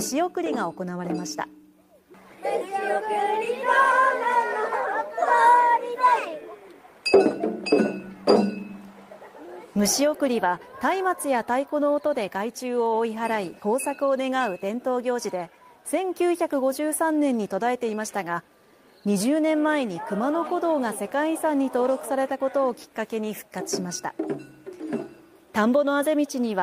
虫送りが行われました虫送りは松明や太鼓の音で害虫を追い払い豊作を願う伝統行事で1953年に途絶えていましたが20年前に熊野古道が世界遺産に登録されたことをきっかけに復活しました田んぼのあぜ道に